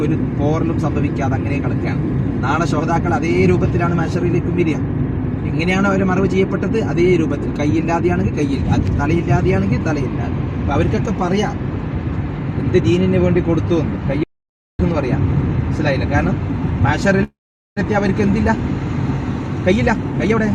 ഒരു പോറലും സംഭവിക്കാതെ അങ്ങനെ കിടക്കുകയാണ് നാളെ ശ്രോതാക്കൾ അതേ രൂപത്തിലാണ് മഷറിയിലേക്കും വരിക എങ്ങനെയാണ് അവർ മറവ് ചെയ്യപ്പെട്ടത് അതേ രൂപത്തിൽ കൈയില്ലാതെയാണെങ്കിൽ കൈയില്ലാതെ തലയില്ലാതെയാണെങ്കിൽ തലയില്ലാതെ അപ്പോൾ അവർക്കൊക്കെ പറയാം എന്ത് ജീനിന് വേണ്ടി കൊടുത്തു എന്ന് കയ്യും എന്ന് പറയാം മനസ്സിലായില്ല കാരണം മാഷറിലെത്തി അവർക്ക് എന്തില്ല കയ്യില്ല കയ്യവിടെ